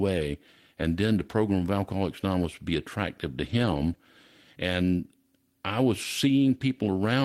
away and then the program of Alcoholics Anonymous would be attractive to him. And I was seeing people around